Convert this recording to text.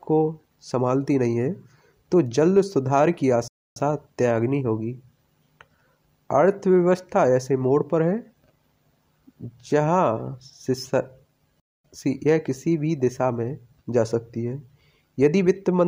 को संभालती नहीं है तो जल्द सुधार की आशा त्यागनी होगी अर्थव्यवस्था ऐसे मोड़ पर है जहाँ से सर... यह किसी भी दिशा में जा सकती है यदि वित्त